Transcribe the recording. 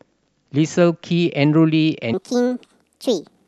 Leslie Kee Andrew Lee and Kin Chui